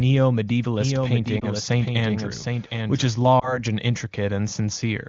neo medievalist painting of St. Andrew, which is large and intricate and sincere.